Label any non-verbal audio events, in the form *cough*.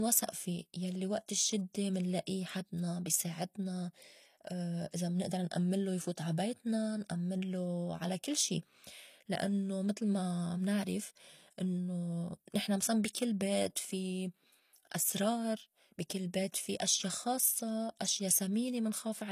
في يلّي وقت الشدّة منلائي حدنا بي ساعدنا *hesitation* إذا منئدر نأمّنلو يفوت عا بيتنا، نأمّنلو على كل شي لأنّو متل ما منعرف إنّو نحن مسلاً بي كل بيت في أسرار، بي كل بيت في أشيا خاصّة، أشيا سمينة منخاف